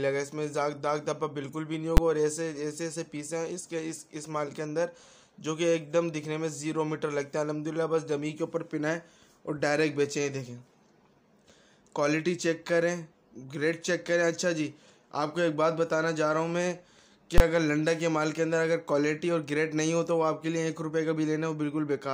मिलेगा इसमें दाग दाग धब्बा बिल्कुल भी नहीं होगा और ऐसे ऐसे ऐसे पीस हैं इसके इस इस माल के अंदर जो कि एकदम दिखने में ज़ीरो मीटर लगता है अलहमदिल्ला बस जमी के ऊपर पिनाएँ और डायरेक्ट बेचें देखें क्वालिटी चेक करें ग्रेड चेक करें अच्छा जी आपको एक बात बताना जा रहा हूँ मैं कि अगर लंडा के माल के अंदर अगर क्वालिटी और ग्रेड नहीं हो तो वो आपके लिए एक रुपये का भी लेना वो बिल्कुल बेकार